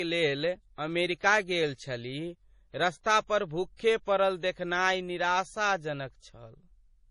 लेल अमेरिका गेल छलीह, रस्तापर भुक्खे पड़ल देखनाइ निराशाजनक छल।